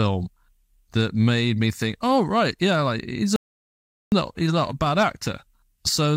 film that made me think, oh right, yeah, like he's not he's not a bad actor. So